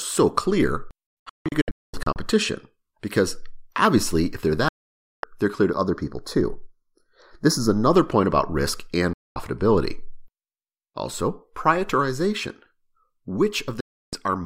so clear, how are you going to deal with competition? Because obviously, if they're that they're clear to other people too. This is another point about risk and profitability. Also, prioritization. Which of the are